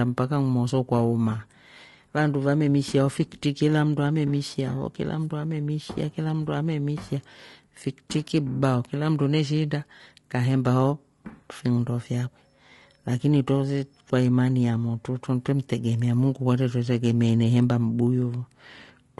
mpaka kimoso kwaumaaa vandu vamemishia o fikitri kila mndu amemishia, kilamndu amemishia oh fiktri kibau kila mndu neshiinda kahemba ho finndo fyakwe lakini tro se kwa imani ya motru tro twemtegemia munguu kwetre twe tegemia ine hemba mbuyu fo